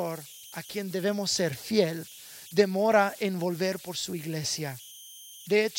a quien debemos ser fiel, demora en volver por su iglesia. De